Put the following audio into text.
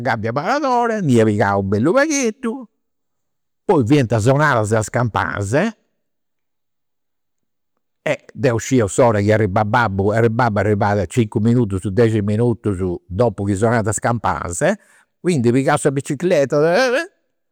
gabbia paradora, nd'ia pigau u' bellu pagheddu, poi fiant sonadas is campanas. S'ora chi arribat babbu e babbu nd'arribat cincu minutus dexi minutus dopu chi sonant is campanas. Quindi pigada sa bicicreta e